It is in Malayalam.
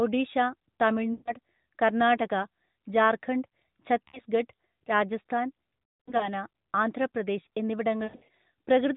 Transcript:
ഒഡിഷ, തമിഴ്നാട്, കർണാടക, ജാർഖണ്ഡ്, ഛത്തീസ്ഗഢ്, രാജസ്ഥാൻ, തെലങ്കാന, ആന്ധ്രാപ്രദേശ് എന്നിവിടങ്ങളിൽ